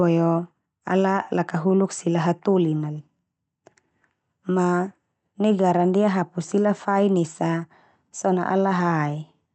boe o ala lakahuluk sila hatolin nal. Ma negara ndia hapu sila fain esa so na ala hae.